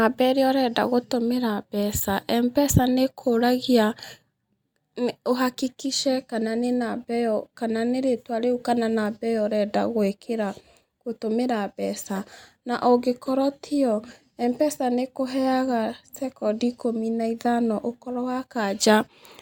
namba ĩrĩa ũrenda gũtũmĩra mbeca M-pesa nĩ ĩkũragia ũhakikice kana nĩ namba iyo kana nĩ rĩtwa rĩu kana namba iyo ũrenda gwĩkĩra gũtũmĩra mbeca. Na ũngĩkorwo tiyo M-pesa nĩ ĩkũheaga cekondi ikumi na ithano ũkorwo wakanja